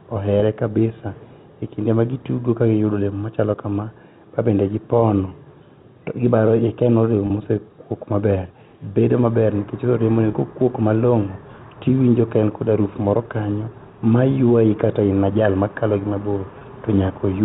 ohere kabisa e kinde magitugo kagiyudo olemo machalo kama kabende gipono to gibarogi ka en olemo mosekuok maber, bedo maber nikech okuok malong'o tiwinjo ka en kod haruf moro kanyo mayuayi ma kata in jal makalo gi mabor to nyakoyuayi.